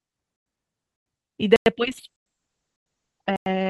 E depois, é, se eu estou